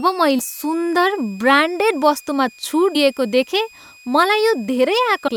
मैले सुन्दर, ब्रान्डेड वस्तुमा छुट दिइएको देखेँ मलाई यो धेरै आकर्षक